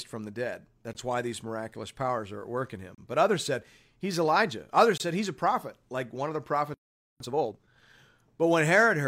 from the dead. That's why these miraculous powers are at work in him. But others said he's Elijah. Others said he's a prophet, like one of the prophets of old. But when Herod heard